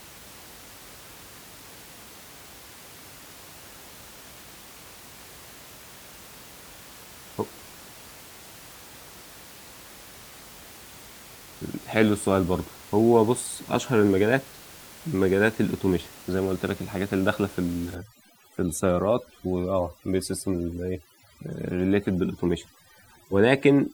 هو- حلو السؤال برضو هو بص اشهر المجالات مجالات الاوتوميشن زي ما قلت لك الحاجات اللي داخله في ال... في السيارات واه بسيستم الايه ريليتد بالاوتوميشن ولكن